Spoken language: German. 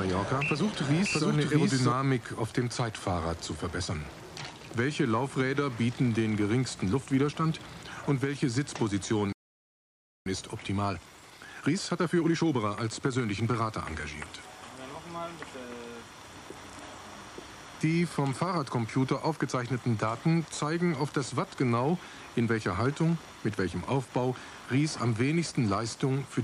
Mallorca versucht Ries seine Aerodynamik auf dem Zeitfahrrad zu verbessern. Welche Laufräder bieten den geringsten Luftwiderstand und welche Sitzposition ist optimal? Ries hat dafür Uli Schoberer als persönlichen Berater engagiert. Nochmal bitte. Die vom Fahrradcomputer aufgezeichneten Daten zeigen auf das Watt genau, in welcher Haltung, mit welchem Aufbau Ries am wenigsten Leistung für